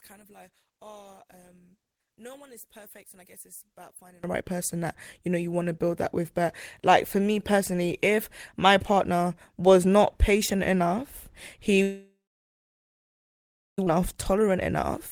kind of like, oh, um, no one is perfect, and I guess it's about finding the right person that you know you want to build that with. But like for me personally, if my partner was not patient enough, he enough, tolerant enough,